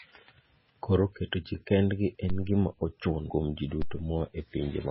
Koro keto ji kendgi en gima ochuno kuom ji duto moa e pinje